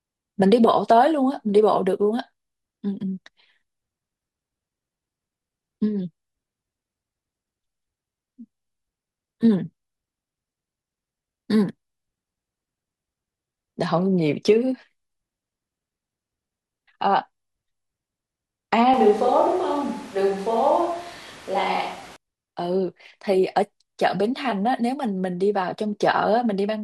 mình đi bộ tới luôn á mình đi bộ được luôn á ừ ừ ừ ừ ừ Đã không nhiều chứ à, à đường phố đúng không đường phố là ừ thì ở chợ Bến Thành á nếu mình mình đi vào trong chợ á, mình đi ban